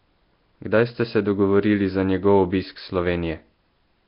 Kdaj ste se dogovorili za njegov obisk Slovenije?